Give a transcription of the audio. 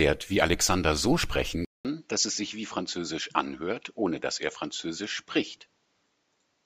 wie Alexander so sprechen kann, dass es sich wie französisch anhört, ohne dass er französisch spricht.